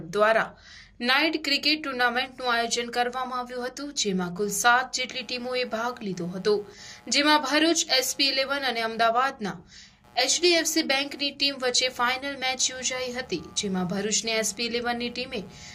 દ્વારા night cricket ટુર્નામેન્ટનું આયોજન કરવામાં આવ્યું હતું જેમાં કુલ સાત જેટલી ટીમોએ ભાગ લીધો હતો જેમાં ભરૂચ એસપી ઇલેવન અને અમદાવાદના એચડીએફસી બેંકની ટીમ વચ્ચે ફાઇનલ મેચ યોજાઈ હતી જેમાં ભરૂચની એસપી ઇલેવનની ટીમે